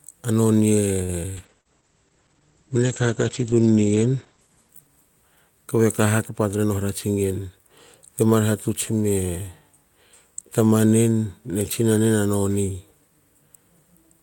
mne ha- hakatsin tun ien. kba ka hakpala tre no ratsingyen, te mar hatots ien e tamanen ne tsinanen na noni.